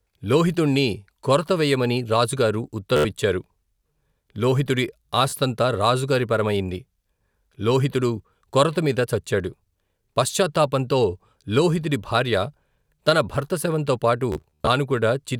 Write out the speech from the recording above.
లోహితుణ్ణి కొరత వెయ్యమని రాజుగారు ఉత్తరువిచ్చారు. లోహితుడి ఆస్థంతా రాజుగారి పరమయింది. లోహితుడు కొరతమీద చచ్చాడు. పశ్చాత్తాపంతో లోహితుడి భార్య తన భర్త శవంతోపాటు తాను కూడా